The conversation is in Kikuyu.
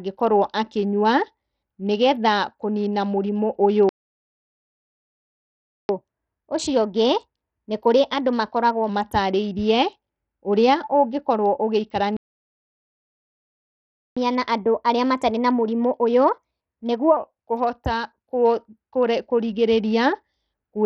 angĩkorwo akĩnyua, nĩgetha kũnina mũrimũ ũyũ. Ũcio ũngĩ, nĩ kũrĩ na andũ makoragwo matarĩirie ũrĩa ũngĩkorwo ũgĩikarania na andũ arĩa matarĩ na mũrimũ ũyũ, nĩguo kũhota kũrigĩrĩria,